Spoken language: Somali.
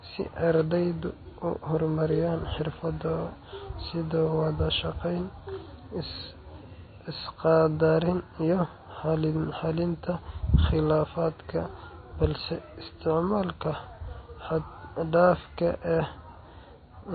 si ardaydu u horumariyaan xirfado sida wada-shaqeyn, is-qaddarin, iyo xallinta khilaafaadka – balse isticmaalka xad-dhaafka ah